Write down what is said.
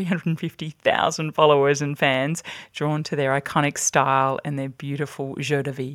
350,000 followers and fans drawn to their iconic style and their beautiful jeu de vie.